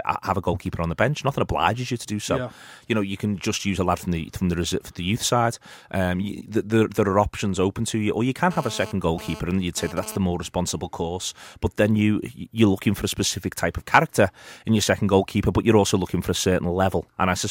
uh, have a goalkeeper on the bench. Nothing obliges you to do so. Yeah. You know, you can just use a lad from the from the from the youth side. Um, you, there there are options open to you, or you can have a second goalkeeper, and you'd say that that's the more responsible course. But then you you're looking for a specific type of character in your second goalkeeper, but you're also looking for a certain level. And I